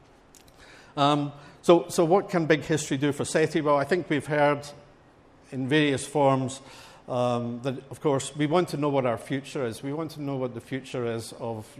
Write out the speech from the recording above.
Um, so, so what can big history do for SETI? Well, I think we've heard in various forms um, that, of course, we want to know what our future is. We want to know what the future is of,